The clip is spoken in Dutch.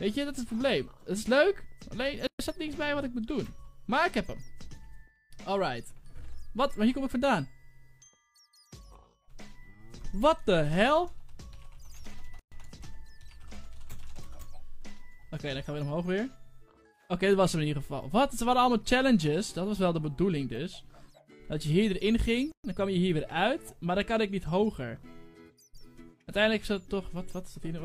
Weet je, dat is het probleem. Het is leuk. Alleen, er staat niks bij wat ik moet doen. Maar ik heb hem. Alright. Wat? Waar hier kom ik vandaan. Wat de hel? Oké, dan gaan we omhoog weer. Oké, dat was hem in ieder geval. Wat? Ze waren allemaal challenges. Dat was wel de bedoeling dus. Dat je hier erin ging, dan kwam je hier weer uit. Maar dan kan ik niet hoger. Uiteindelijk is dat toch... Wat, wat, dat hier,